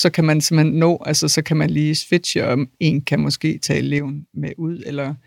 så kan man simpelthen nå, altså så kan man lige switche, om en kan måske tage eleven med ud, eller